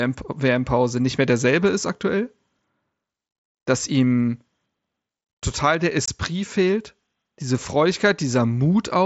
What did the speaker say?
WM-Pause nicht mehr derselbe ist aktuell. Dass ihm total der Esprit fehlt, diese Freudigkeit, dieser Mut